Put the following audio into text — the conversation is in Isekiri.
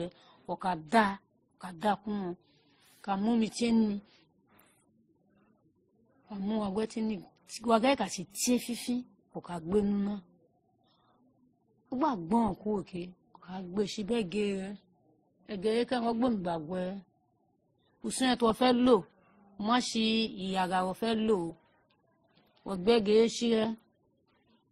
wo ka da kuro ino wo ka omi tie ni wo ka mu urangue tie ni gba gue, urangue we kase tie fin fin wo ka gbe ni una o gba gboron kuro ke, wo ka gbe si biri egere re, egere we keren di wo gba omi gba gue usin re ti wo fe lo, o ma si iya gha wofé lo, wo egere we si ren